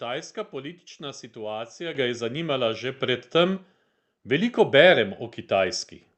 Kitajska politična situacija ga je zanimala že pred tem: "Veliko berem o Kitajski.